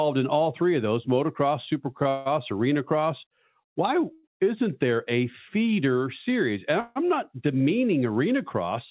in all three of those motocross supercross arena cross why isn't there a feeder series and i'm not demeaning arena cross